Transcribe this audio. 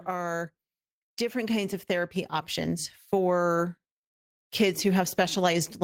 mm-hmm. are different kinds of therapy options for kids who have specialized learning